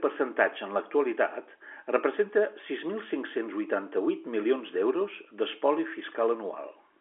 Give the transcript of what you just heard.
percentatge en l'actualitat, representa sis mil cinc-cents huitanta-huit milions d'euros d'espoli fiscal anual.